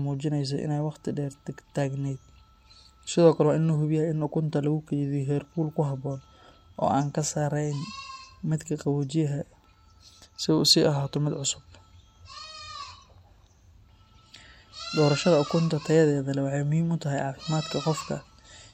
in lahubiya in lagu kariya heer kul, waxeey muhiim utahay cafimaadka qofka